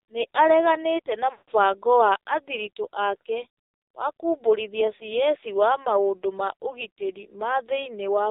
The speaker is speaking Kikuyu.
nĩ areganire na mũbango wa athiritũ ake wa kũmbũrithia cs wa maũndũ ma ũgitĩri ma thĩinĩ wa